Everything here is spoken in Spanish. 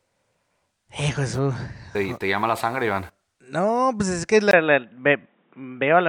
Eh, Jesús. Pues, uh. ¿Te, ¿Te, llama la sangre, Iván? No, pues es que veo a la